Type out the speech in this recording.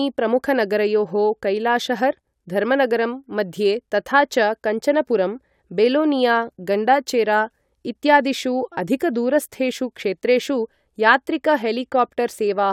प्रमुखनगरयोः कैलाशहर्, धर्मनगरम् मध्ये तथा च कञ्चनपुरं, बेलोनिया, गण्डाचेरा इत्यादिषु अधिकदूरस्थेषु क्षेत्रेषु यात्रिकहेलिकाप्टर् सेवाः